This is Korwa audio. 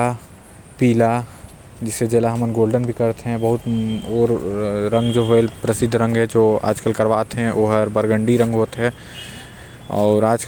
होएल आऊ जो प्राकृतिक होएल ओ भी अलग अलग प्रकार के होएल जैसे लाल हो